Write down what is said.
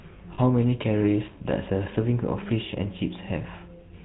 How Many Calories Does A Serving of Fish and Chips Have